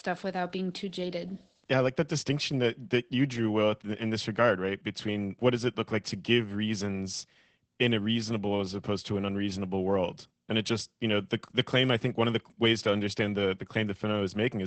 stuff without being too jaded. Yeah, like that distinction that that you drew, Will, in this regard, right? Between what does it look like to give reasons in a reasonable as opposed to an unreasonable world. And it just, you know, the the claim I think one of the ways to understand the the claim that Fanon is making is